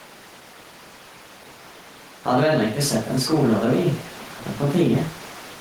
Har du ennå ikke sett en skolerevy, er det på tide.